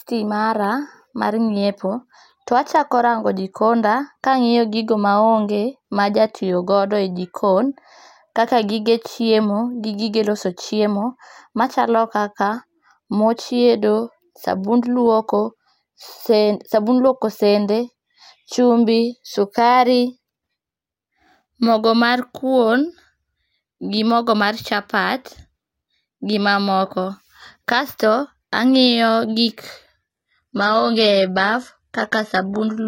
mara mar ng'iepo, to achako rango jikonda kangi'yo gigo maonge majatiyo godo e jikon, kaka gige chiemo gi gige loso chiemo, ma chalo kaka mo chiedo, sabund lwoko, sabund lwoko sende, chumbi, sukari[cs, mogo mar kuon, gi mogo mar chapat, gi mamoko. Kasto, ang'iyo gik ma onge e baf kaka sabund